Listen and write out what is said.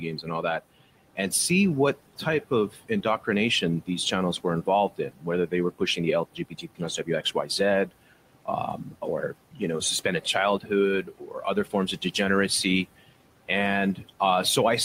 games and all that, and see what type of indoctrination these channels were involved in, whether they were pushing the LGBT WXYZ, um, or you know suspended childhood or other forms of degeneracy and uh, so I